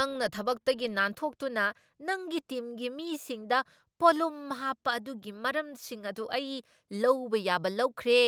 ꯅꯪꯅ ꯊꯕꯛꯇꯒꯤ ꯅꯥꯟꯊꯣꯛꯇꯨꯅ ꯅꯪꯒꯤ ꯇꯤꯝꯒꯤ ꯃꯤꯁꯤꯡꯗ ꯄꯣꯠꯂꯨꯝ ꯍꯥꯞꯄ ꯑꯗꯨꯒꯤ ꯃꯔꯝꯁꯤꯡ ꯑꯗꯨ ꯑꯩ ꯂꯧꯕ ꯌꯥꯕ ꯂꯧꯈ꯭ꯔꯦ꯫